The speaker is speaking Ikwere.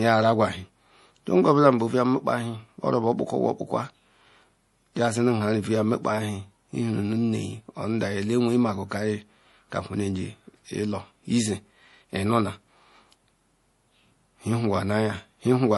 ya ragwehi kembola but la nmkpehie borkpubaokpukwa jiya zehire fuya nmekpehie ihienu elewayi magwu karie nka gwelechi ezre elu ihugwa hrehafwa